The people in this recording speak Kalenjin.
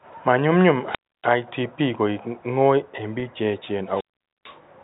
Manyumnyum, ITP koek ngoy en biik che echen